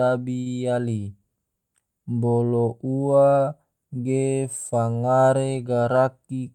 yali, bolo ua ge fangare garaki